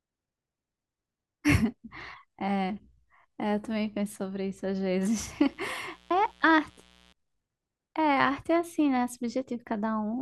é, é, eu também penso sobre isso às vezes. É arte, é arte é assim, né? É Subjetivo, cada um